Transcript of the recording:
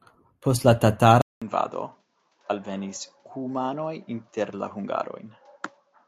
Post la tatara invado alvenis kumanoj inter la hungarojn.